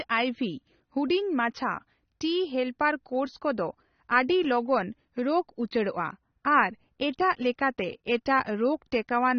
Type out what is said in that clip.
HIV ᱦᱩᱰᱤᱧ ᱢᱟᱪᱷᱟ T helper ᱠᱳᱥ ᱠᱚᱫᱚ ᱟᱰᱤᱞᱚᱜᱚᱱ ᱨᱳᱜᱽ ᱩᱪᱟᱹᱲᱚᱜᱼᱟ ᱟᱨ ᱮᱴᱟᱜ ᱞᱮᱠᱟᱛᱮ ᱮᱴᱟᱜ ᱨᱳᱜᱽ ᱴᱮᱠᱟᱣᱟᱱ